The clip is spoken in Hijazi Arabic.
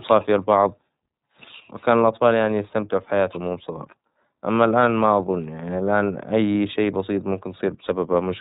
صافية لبعض وكان الأطفال يعني يستمتعوا في حياتهم وهم صغار، أما الآن ما أظن يعني الآن إي شئ بسيط ممكن تصير بسببه